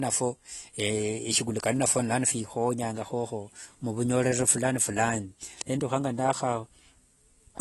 inavyo, eshughulika inafyo, nilaano vihonyangahoho muvinyorero fulani fulani, netuhanga ndahara